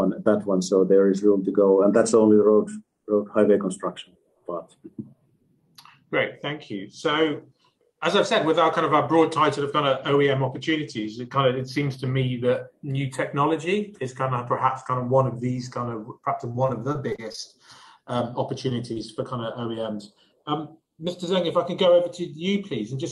one, that one. So there is room to go, and that's only the road road highway construction part. Great, thank you. So. As I've said, with our kind of our broad title of kind of OEM opportunities, it kind of it seems to me that new technology is kind of perhaps kind of one of these kind of perhaps one of the biggest um, opportunities for kind of OEMs. Um, Mr. Zeng, if I can go over to you, please, and just